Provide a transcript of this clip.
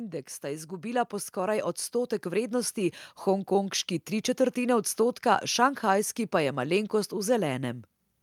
indeks sta izgubila po skoraj odstotek vrednosti, hongkonški tri četrtine odstotka, šanghajski pa je malenkost v zelenem.